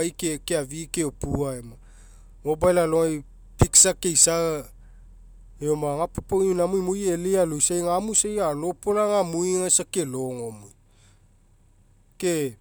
keafi'i keopua mobile alogai piksa keisai eoma. Gapuo pau gamo imoi e'elei aloisai aga amu isai ala'opola amui ga isa kelogo moia. Ke